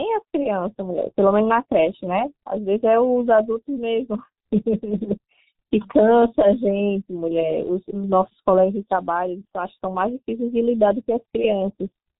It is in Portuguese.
nem as crianças, mulher, pelo menos na creche, né? Às vezes é os adultos mesmo que cansa a gente, mulher. Os, os nossos colegas de trabalho, eles acho que são mais difíceis de lidar do que as crianças.